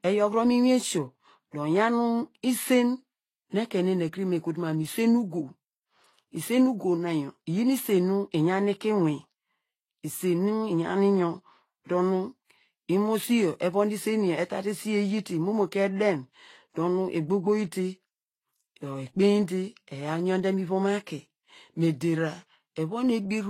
eyor kuro mu esi dor eyan isen nu ekein neni ekuru me kotu man mu isen ugo na yor iyin isen nu iyan iki inwin, isen nu iyan nyor dor nu imosi yor evon de isen yor eta esi yor eyi te momo ka ede dor nu egbogboyite ekpeinyi te eyon te mu aki me dera evon ebir nu